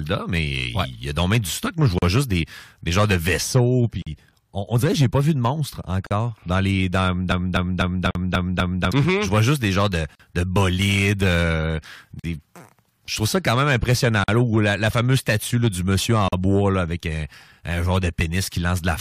Zelda, mais il y a donc même du stock. Moi, je vois juste des, des genres de vaisseaux, puis on, dirait que j'ai pas vu de monstre encore dans les dans, Mm-hmm. Je vois juste des genres de, de bolides, des je trouve ça quand même impressionnant. Là, où la, fameuse statue là, du monsieur en bois là, avec un, genre de pénis qui lance de la